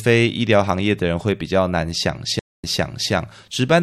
非医疗行业的人会比较难想象。值班